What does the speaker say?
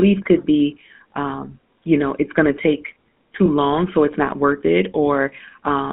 belief could be, um, you know, it's going to take too long, so it's not worth it. Or, um,